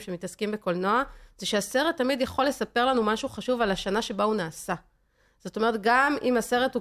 שמתעסקים בקולנוע, זה שהסרט תמיד יכול לספר לנו משהו חשוב על השנה שבה הוא נעשה. זאת אומרת, גם אם הסרט הוא